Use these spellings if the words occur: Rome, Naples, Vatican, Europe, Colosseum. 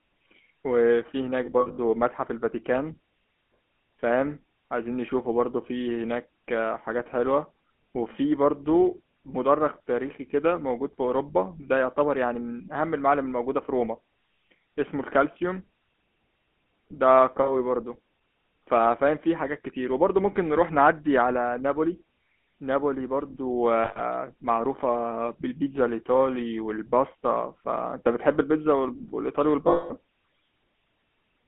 وفي هناك برضو متحف الفاتيكان فاهم عايزين نشوفه برضو في هناك آه، حاجات حلوة وفي برضو مدرج تاريخي كده موجود في أوروبا ده يعتبر يعني من أهم المعالم الموجودة في روما اسمه الكالسيوم ده قوي برضو ففاهم في حاجات كتير وبرضو ممكن نروح نعدي على نابولي نابولي برضو آه، معروفة بالبيتزا الإيطالي والباستا فأنت بتحب البيتزا وال- والإيطالي